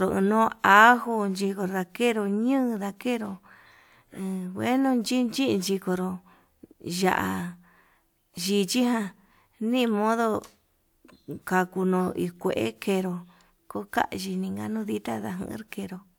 nuu ajo chiko ndakero ñuu ndakero en ngueno chinchin yikoró ya'á yichiján, nimono kakunu hi kue ke'e no konkaniga nii ndichan ndán ndakeró